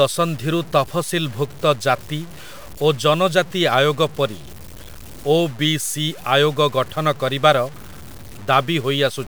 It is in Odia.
ଦଶନ୍ଧିରୁ ତଫସିଲଭୁକ୍ତ ଜାତି ଓ ଜନଜାତି ଆୟୋଗ ପରି ଓ.ବି.ସି. ଆୟୋଗ ଗଠନ କରିବାର ଦାବି ହୋଇଆସୁଛି